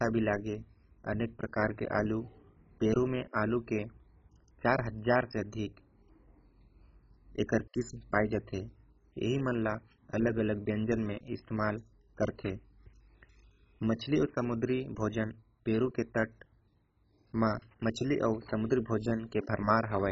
पेरू म आलू के चार हजार अलग अलग किस्म मिलथे। अउ समुद्री खाना के भरमार होथे।